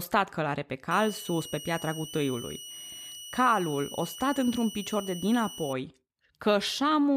stat călare pe cal sus pe piatra gutăiului. Calul o stat într-un picior de dinapoi, cășamul